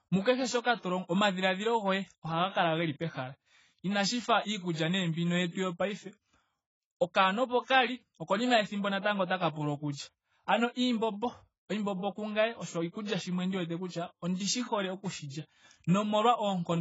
mukehe shoka to longo. Omadhiladhilo goye ohaga kala geli pehala. Inashi fa nee iikulya mbino yetu yopaife. okaana opo kali. okonima yethimbo natango otaka pula okulya. Ano iimbombo. oshimbombo kungame osho oshikulya shimwe ndi wete kutya ondishi hole okushi lya. Nomolwa oonkondo